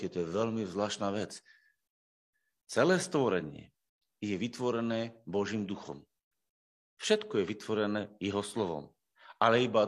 to je veľmi zvláštna vec. Celé stvorenie je vytvorené Božím duchom. Všetko je vytvorené jeho slovom. Ale iba